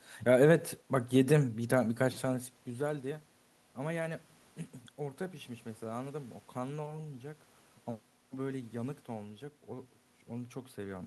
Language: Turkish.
Ya evet bak yedim bir tane birkaç tanesi güzeldi ama yani orta pişmiş mesela anladın mı? O kanlı olmayacak ama böyle yanık da olmayacak. O, onu çok seviyorum.